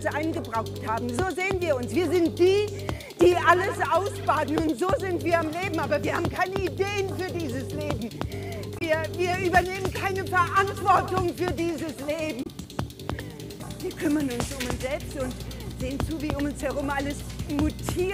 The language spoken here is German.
eingebraucht haben. So sehen wir uns. Wir sind die, alles ausbaden und so sind wir am Leben, aber wir haben keine Ideen für dieses Leben. Wir, wir übernehmen keine Verantwortung für dieses Leben. Wir kümmern uns um uns selbst und sehen zu, wie um uns herum alles mutiert